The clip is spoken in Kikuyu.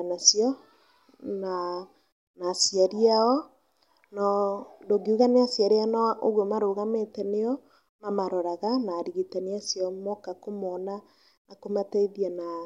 nacio. Na, na aciari ao, no ndũngiuga nĩ aciari ao no ũguo marũgamĩĩte nio mamaroraga na arigitani acio moka kũmona naa kũmateithia na